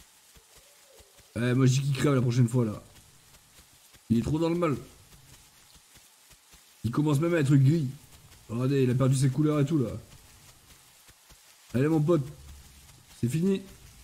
Eh, moi je dis qu'il crève la prochaine fois là. Il est trop dans le mal. Il commence même à être gris. Regardez, il a perdu ses couleurs et tout là. Allez mon pote, c'est fini.